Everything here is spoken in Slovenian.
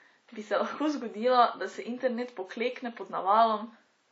Bi se lahko zgodilo, da se internet poklekne pod navalom?